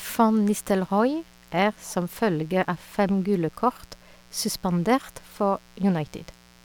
van Nistelrooy er, som følge av fem gule kort, suspendert for United.